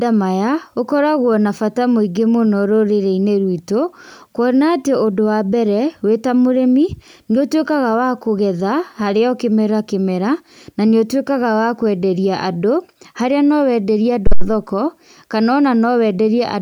maya gũkorogwo na bata mũingĩ mũno rũrĩri-inĩ rwitũ, kuona atĩ ũndũ wa mbere, wĩta mũrĩmi, nĩũtuĩkaga wa kũgetha, harĩ o kĩmera kĩmera, na nĩũtuĩkaga wa kwenderia andũ, harĩa nowenderie andũ a thoko, kana ona nowenderie andũ